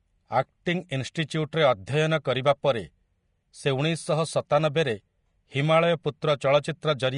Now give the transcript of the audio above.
acting ଇନଷ୍ଟିଚ୍ୟୁଟରେ ଅଧ୍ୟୟନ କରିବା ପରେ, ସେ ଉଣେଇଶଶହ ସତାନବେ ରେ 'ହିମାଳୟ ପୁତ୍ର' ଚଳଚ୍ଚିତ୍ର